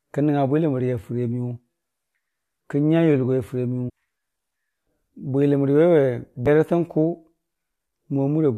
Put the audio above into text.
kən nəngnga bwiləmri a fəriiya miyʊ, kən nya yʊlgoi a fɨramiyʊ, bwiləmri waiwe berə tən kʊ mʊwa mura